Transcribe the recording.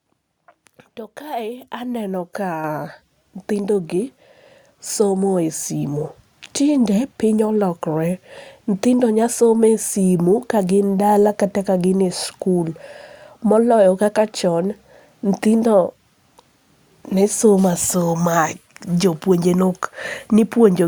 To kae, aneno ka nyithindogi somo e simu. Tinde piny olokore, nyithindo nyasomo e simu ka gin dala kata ka gin e skul, moloyo kaka chon, nyithindo ne somo asoma, jopuonje ne ok